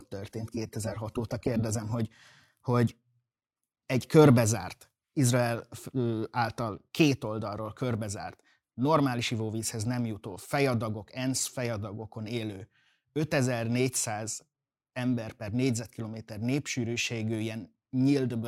történt 2006 óta, kérdezem, hogy, hogy egy körbezárt, Izrael által két oldalról körbezárt, normális ivóvízhez nem jutó fejadagok, ENSZ fejadagokon élő 5400 ember per négyzetkilométer népsűrűségű, ilyen nyílt